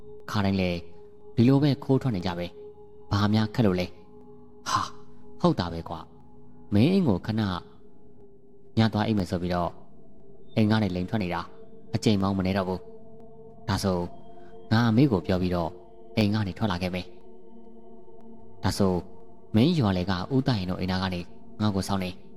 ခါတိုင်းလေဒီလိုပဲခိုးထွက်နေကြပဲဘာများခက်လို့လဲဟာဟုတ်တာပဲကွာမင်းအိမ်ကိုခဏညသွားအိမ်မယ်ဆိုပြီးတော့အိမ်ကနေလိမ်ထွက်နေတာ အချိန်မောင်းမနေတော့ဘူးဒါဆိုငါအမေကိုပြောပြီးတော့အိမ်ကနေထွက်လာခဲ့မယ်ဒါဆိုမင်းရွာလေကဦးတိုင်တို့အိမ်သားကနေငါ့ကိုစောင့်နေ